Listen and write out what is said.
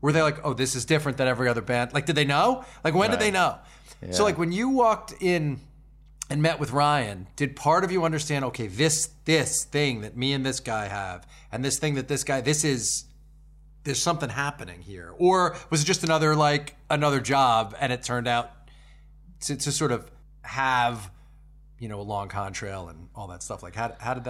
were they like, "Oh, this is different than every other band"? Like, did they know? Like, when right. did they know? Yeah. So, like, when you walked in and met with Rian, did part of you understand? Okay, this this thing that me and this guy have, and this thing that this guy this is there's something happening here, or was it just another like another job, and it turned out to, to sort of have you know a long contrail and all that stuff? Like how how did